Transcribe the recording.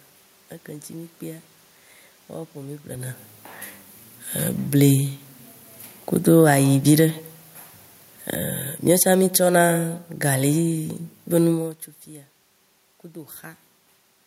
eke dji mì kpea, woawo kpo mì ƒlena. Ebli, kudo ayi viɖe. Mìawo tsã mì tsɔna gali be numɔwo tso fiya kudo xa,